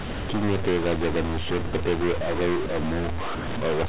kingetei kacheganishet kotepi agoi ndamu magasei